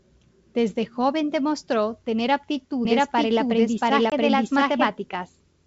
Desde joven demostró tener aptitudes para el aprendizaje de las matemáticas.